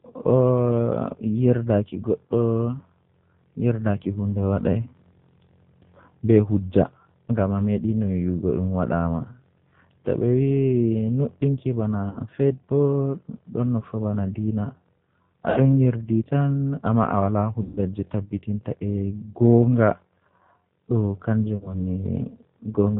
foti njaaɓnirde waɗi, ɗi yamiraade ɗi, ɗi leeɓde, ɗi huutoraade e ɗi naatude maa ɗi famɗe dow, Ko nde njogita semmbugol maa, ko waɗi nde a fami waɗude caɗeele, nder laamu e njogorde, Ɗuum